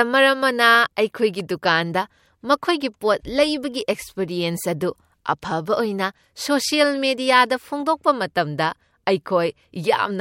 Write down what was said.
ꯑꯃꯅ ꯑꯩꯈꯣꯏꯒꯤ ꯗꯨꯀꯥꯟꯗ ꯃꯈꯣꯏꯒꯤ ꯄꯣꯠ ꯂꯩꯕꯒꯤ ꯑꯦꯛꯁꯄ꯭ꯔꯤꯌꯦꯟꯁ ꯑꯗꯨ ꯑꯐꯕ ꯑꯣꯏꯅ ꯁꯣꯁꯤꯌꯦꯜ ꯃꯤꯗꯤꯌꯥꯗ ꯐꯣꯡꯗꯣꯛꯄ ꯃꯇꯝꯗ ꯑꯩꯈꯣꯏ ꯌꯥꯝꯅ